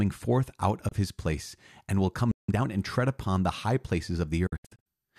forth out of his place, and will come down and tread upon the high places of the earth.